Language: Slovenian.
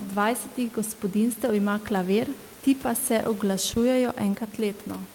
dvajsetih gospodinjstev ima klavir, ti pa se uglašujejo enkrat letno.